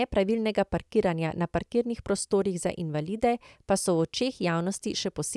nepravilnega parkiranja na parkirnih prostorih za invalide pa so v očeh javnosti še